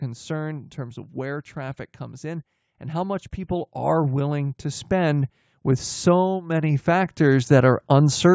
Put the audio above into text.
concerned in terms of where traffic comes in and how much people are willing to spend with so many factors that are uncertain